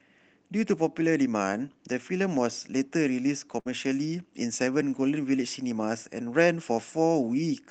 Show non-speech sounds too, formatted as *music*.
due to *unintelligible* popular demand the film was later released commercially in seven Golden Village cinemas and ran for four weeks